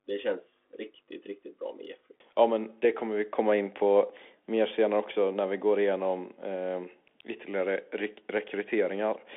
det känns riktigt, riktigt bra med Jeffrey. Ja, men det kommer vi komma in på mer senare också när vi går igenom eh, ytterligare rek rekryteringar.